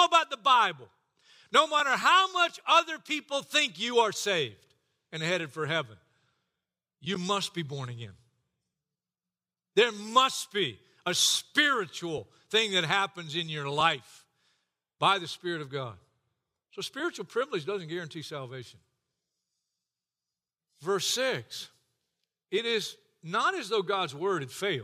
about the Bible, no matter how much other people think you are saved and headed for heaven, you must be born again. There must be a spiritual thing that happens in your life by the Spirit of God. So, spiritual privilege doesn't guarantee salvation. Verse 6 it is not as though God's word had failed